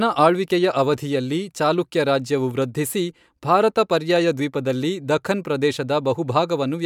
ಆಳ್ವಿಕೆಯ ಅವಧಿಯಲ್ಲಿ, ಚಾಲುಕ್ಯ ರಾಜ್ಯವು ವೃದ್ಧಿಸಿ, ಭಾರತ ಪರ್ಯಾಯ ದ್ವೀಪದಲ್ಲಿ ದಖ್ಖನ್ ಪ್ರದೇಶದ ಬಹುಭಾಗವನ್ನು